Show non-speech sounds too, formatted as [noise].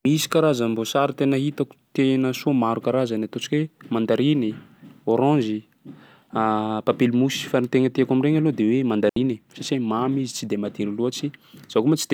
Misy karazam-boasary tena hitako tena soa maro karazany, ataontsika hoe: mandariny, [noise] oranzy, [hesitation] pampelimosy, [noise] fa ny tegna tiako am'regny aloha de mandariny [noise] satsia mamy izy tsy dia madiro loatsy; [noise] zaho koa moa tsy